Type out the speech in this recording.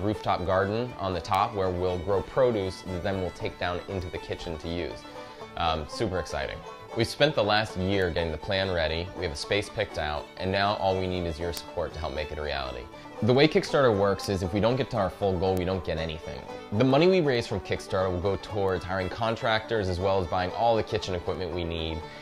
rooftop garden on the top where we'll grow produce that then we'll take down into the kitchen to use. Um, super exciting. We've spent the last year getting the plan ready, we have a space picked out, and now all we need is your support to help make it a reality. The way Kickstarter works is if we don't get to our full goal, we don't get anything. The money we raise from Kickstarter will go towards hiring contractors as well as buying all the kitchen equipment we need